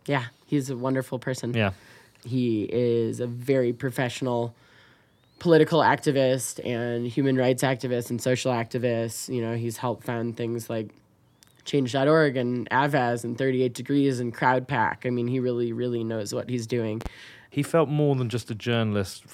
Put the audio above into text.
Yeah, he's a wonderful person. Yeah. He is a very professional political activist and human rights activist and social activist. You know, he's helped found things like change.org and Avaaz and 38 Degrees and Crowdpac. I mean, he really, really knows what he's doing. He felt more than just a journalist